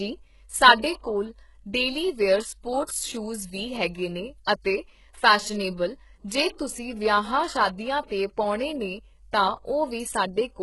ਸਾਡੇ ਕੋਲ daily wears sports shoes ਵੀ ਹੈਗੇ ਨੇ ਅਤੇ ਫੈਸ਼ਨੇਬਲ, ਜੇ ਤੁਸੀਂ ਵਿਆਹਵਾਂ ਸ਼ਾਦੀਆਂ 'ਤੇ ਪਾਉਣੇ ਨੇ, ਤਾਂ ਉਹ ਵੀ ਸਾਡੇ